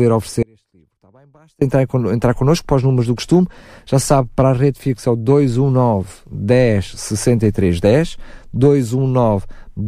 oferecer entrar, entrar connosco para os números do costume, já sabe, para a rede fixa é o 219 10 63 10, 219